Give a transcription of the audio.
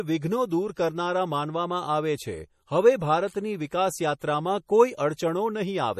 વિઘ્નો દૂર કરનારા માનવામાં આવે છે, હવે ભારતની વિકાસ યાત્રામાં કોઈ અડચણો નહીં આવે.